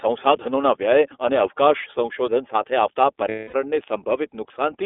સંસાધનોના વ્યય અને અવકાશ સંશોધન સાથે આવતા પર્યાવરણને સંભવિત નુકસાનથી